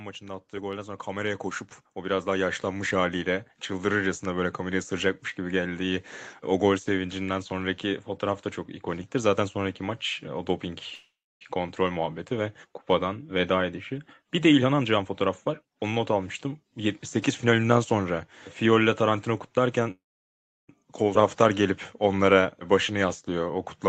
maçında attığı golden sonra kameraya koşup o biraz daha yaşlanmış haliyle çıldırırcasına böyle kameraya sıracakmış gibi geldiği o gol sevincinden sonraki fotoğraf da çok ikoniktir. Zaten sonraki maç o doping kontrol muhabbeti ve kupadan veda edişi. Bir de İlhan Ancan fotoğraf var. Onu not almıştım. 78 finalinden sonra Fiorella Tarantino kutlarken kolsuz taraftar gelip onlara başını yaslıyor. O kutlamanın